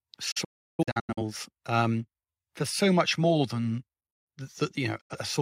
saw these animals. Um, so much more than you know a